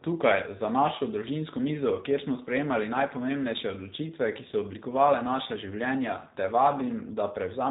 Tukaj, za našo družinsko mizo, kjer smo sprejemali najpomembnejše odločitve, ki so oblikovale naša življenja, te vabim, da prevzameš